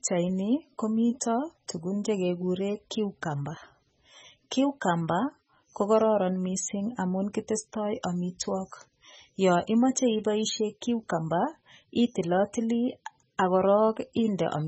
pikchaini komi tukuk chekekure cucumber cucumber kokororon mising' amun kitestoi omitwok yo imoche iboishen cucumber itilotili akorok inde